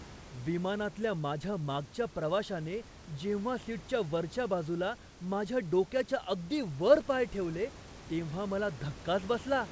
विमानातल्या माझ्या मागच्या प्रवाशाने जेव्हा सीटच्या वरच्या बाजूला माझ्या डोक्याच्या अगदी वर पाय ठेवले, तेव्हा मला धक्काच बसला!